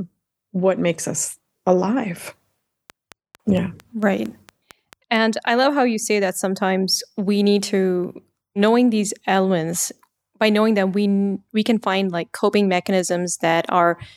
what makes us alive. Yeah. Right. And I love how you say that sometimes we need to, knowing these elements by knowing that we we can find like coping mechanisms that are